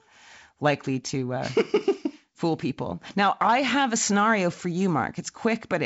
likely to. Uh, fool people. Now, I have a scenario for you, Mark. It's quick, but